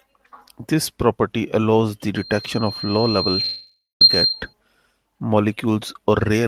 This property allows the detection of low-level target molecules or rare